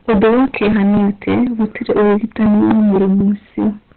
Ũndũ wa kĩeha nĩ atĩ, gũtirĩ ũrigitani wa mũrimũ ũcio.